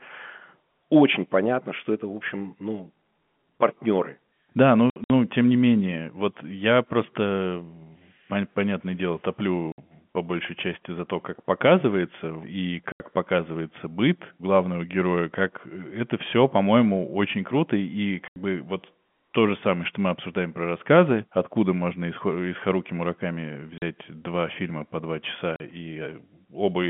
очень понятно, что это, в общем, ну, партнеры да, ну, ну, тем не менее, вот я просто, понятное дело, топлю по большей части за то, как показывается и как показывается быт главного героя, как э, это все, по-моему, очень круто и как бы вот то же самое, что мы обсуждаем про рассказы, откуда можно из, из Харуки Мураками взять два фильма по два часа и э, оба